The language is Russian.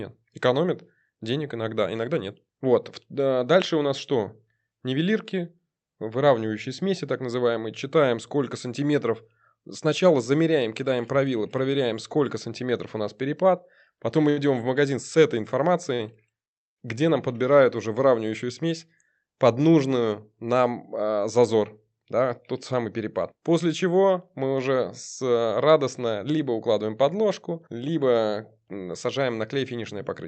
нет. Экономят денег иногда, иногда нет. Вот. Дальше у нас что? Нивелирки, выравнивающие смеси, так называемые. Читаем, сколько сантиметров. Сначала замеряем, кидаем правила, проверяем, сколько сантиметров у нас перепад. Потом идем в магазин с этой информацией, где нам подбирают уже выравнивающую смесь под нужную нам э, зазор да, тот самый перепад. После чего мы уже с, э, радостно либо укладываем подложку, либо сажаем на клей финишное покрытие.